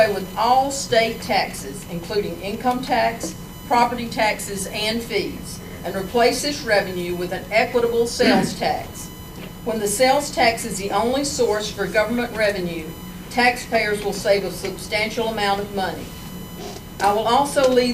with all state taxes, including income tax, property taxes, and fees, and replace this revenue with an equitable sales tax. When the sales tax is the only source for government revenue, taxpayers will save a substantial amount of money. I will also lead